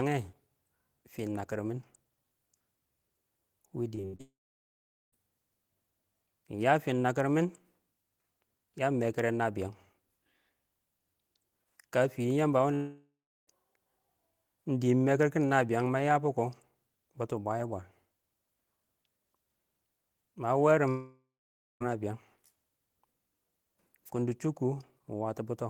mange ɪng fɪn nakɪr mɪn wɪ dɪɪn dɪn ya fɪn nəkɪr mɪn yə ɪn mɛkɪr nəbɪyən kə fɪn yəmbə wʊnʊ ɪng dɪɪn meekir kiɪn nabiyang ma yabo kə butɔ bwaye bwa, ma weerim nəbɪyən kamɪ kum dɪ chub kʊ mɪ watɔ butɔ